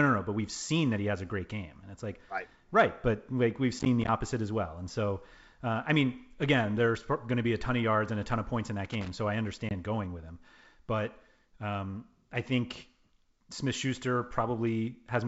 no no but we've seen that he has a great game and it's like right, right but like we've seen the opposite as well and so uh, i mean again there's going to be a ton of yards and a ton of points in that game so i understand going with him but um, i think Smith Schuster probably has